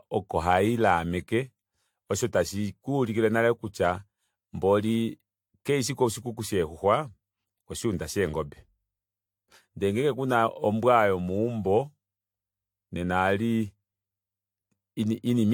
oko hailaameka osho tashi kuulikile nale kutya mboli kashishi koshikuku sheexuxwa oko shuunda sheengobe ndee ngenge kuna ombwa oyo meumbo nena eli oinima